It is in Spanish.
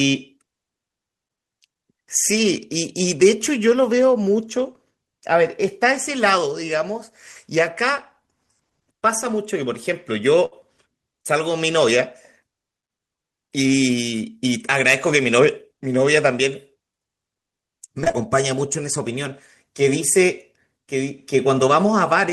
Y sí, y, y de hecho yo lo veo mucho. A ver, está ese lado, digamos, y acá pasa mucho que, por ejemplo, yo salgo con mi novia y, y agradezco que mi novia, mi novia también me acompaña mucho en esa opinión, que dice que, di- que cuando vamos a bares,